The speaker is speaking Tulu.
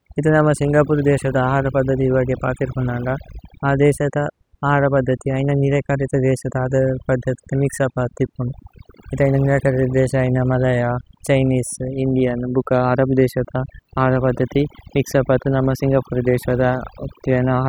ഇത നമ സിന്ഗപോരേ ദേസ ദ ആഹര പദ്ദതി ഇല്വഗേ। പതിര് കോന്ദന്ദ ഇത നമ സിന്ഗപോരേ ദേസ ദ ആഹര്। പദ്ദതി ഇല്വഗേ പതിര് കോന്ദന്ദ ആ ദേസ ദ ആഹര। പദ്ദതി ഐന നിരേ കരിത ദേസ ദ ആഹര പദ്ദതി। ത മിക്സ് ഉപ് അര്തി പോനു ആ ദേസ ദ ആഹര പദ്ദതി। ഐന നിരേ കരിത ദേസ ദ ആഹര പദ്ദതി ത മിക്സ്। ഉപ് അര്തി പോനു